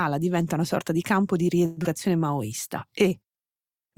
diventa una sorta di campo di rieducazione maoista e